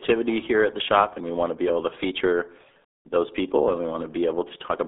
creativity here at the shop. And we want to be able to feature those people and we want to be able to talk